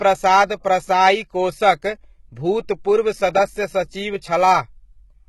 प्रसाद प्रसाइ कोषक भूतपुर्व सदस्य सचिव छलाह।